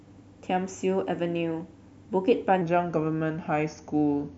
Thiam Siew Avenue Bukit Panjang Government High School